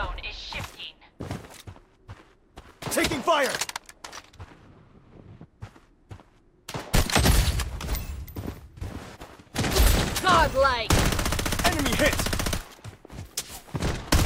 Godlike! Enemy hit!